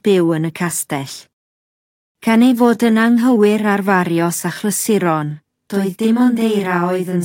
byw yn y castell. Can ei fod yn anghywir ar farios a chlysuron, doedd dim ond eira oedd yn